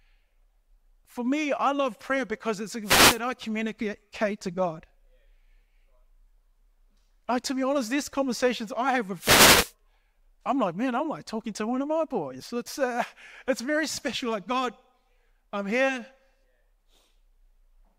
For me, I love prayer because it's a way that I communicate to God. Like, to be honest, these conversations I have with God that I'm like, man, I'm like talking to one of my boys. So it's, uh, it's very special. Like, God, I'm here.